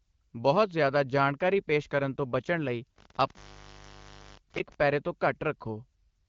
ਬਹੁਤ ਜ਼ਿਆਦਾ ਜਾਣਕਾਰੀ ਪੇਸ਼ ਕਰਨ ਤੋਂ ਬਚਣ ਲਈ ਪੈਰੇ ਤੋਂ ਘੱਟ ਰੱਖੋ।